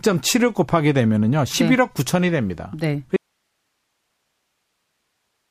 0.7을 곱하게 되면은요. 11억 네. 9천이 됩니다. 네.